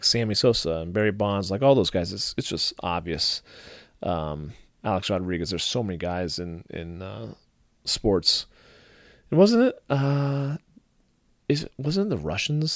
Sammy Sosa and Barry Bonds, like all those guys, it's it's just obvious. Um, Alex Rodriguez, there's so many guys in in uh, sports. And wasn't it? Uh, is wasn't it the Russians?